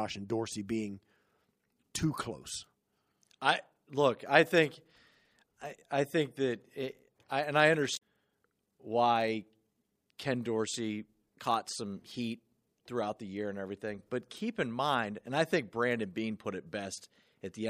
and Dorsey being too close? I look. I think, I, I think that, it, I, and I understand why Ken Dorsey caught some heat throughout the year and everything. But keep in mind, and I think Brandon Beane put it best at the